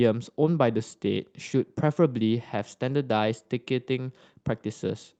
owned by the state should preferably have standardised ticketing practises